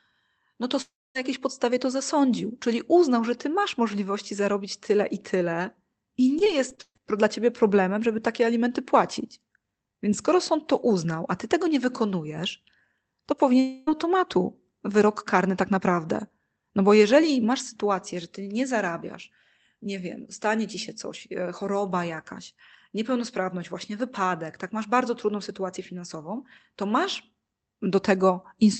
no to jakiejś podstawie to zasądził, czyli uznał, że ty masz możliwości zarobić tyle i tyle i nie jest dla ciebie problemem, żeby takie alimenty płacić. Więc skoro sąd to uznał, a ty tego nie wykonujesz, to powinien automatu wyrok karny tak naprawdę. No bo jeżeli masz sytuację, że ty nie zarabiasz, nie wiem, stanie ci się coś, e, choroba jakaś, niepełnosprawność, właśnie wypadek, tak masz bardzo trudną sytuację finansową, to masz do tego